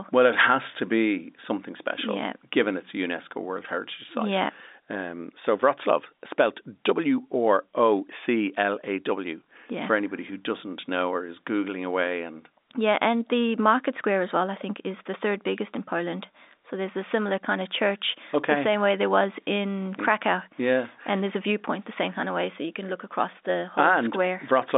well it has to be something special yeah. given it's a UNESCO World Heritage Site yeah um, so Wroclaw spelt W-R-O-C-L-A-W yeah. for anybody who doesn't know or is Googling away. and Yeah, and the market square as well, I think, is the third biggest in Poland. So there's a similar kind of church, okay. the same way there was in Krakow. Yeah. And there's a viewpoint the same kind of way, so you can look across the whole and square. Wroclaw